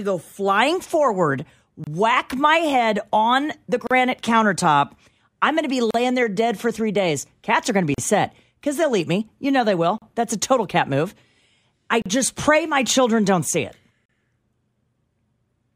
go flying forward, whack my head on the granite countertop. I'm going to be laying there dead for three days. Cats are going to be set because they'll eat me. You know they will. That's a total cat move. I just pray my children don't see it.